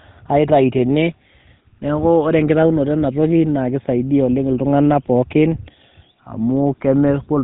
aitaki tene .neeku ore enkitayunoto ena toki naa kisaidia oleng iltunganak pookin amu, kepuo